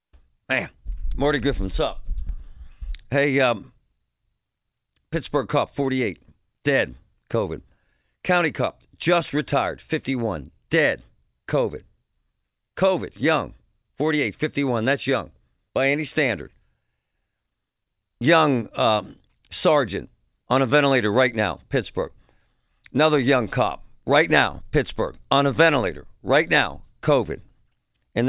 Man, Marty Griffin's up. Hey, um, Pittsburgh Cup, 48, dead, COVID. County Cup, just retired, 51, dead, COVID. COVID, young, 48, 51, that's young by any standard. Young um, sergeant on a ventilator right now, Pittsburgh. Another young cop right now, Pittsburgh, on a ventilator right now, COVID. And